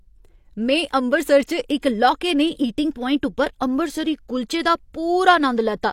में अमृतसर च इक लौह्के नेहे ईटिंग पोआइंट उप्पर अमृतसरी कुल्चे दा पूरा नंद लैता।